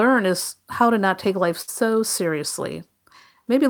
learn is how to not take life so seriously. Maybe